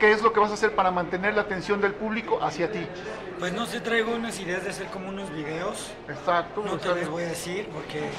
¿Qué es lo que vas a hacer para mantener la atención del público hacia ti? Pues no sé, traigo unas ideas de hacer como unos videos. Exacto. No te las voy a decir porque